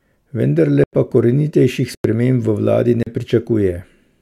Vendarle pa korenitejših sprememb v vladi ne pričakuje.